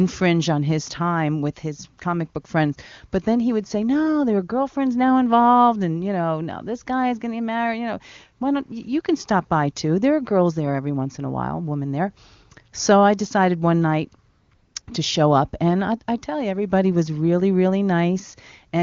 infringe on his time with his comic book friends. But then he would say, "No, there are girlfriends now involved, and you know, no, this guy is going to get married. You know, why don't you can stop by too? There are girls there every once in a while, women there." So I decided one night to show up. And I, I, tell you, everybody was really, really nice. And